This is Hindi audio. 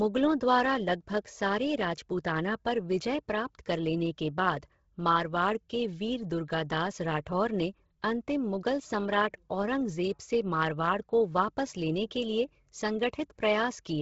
मुगलों द्वारा लगभग सारे राजपूताना पर विजय प्राप्त कर लेने के बाद मारवाड़ के वीर दुर्गादास राठौर ने अंतिम मुगल सम्राट औरंगज़ेब से मारवाड़ को वापस लेने के लिए संगठित प्रयास किए।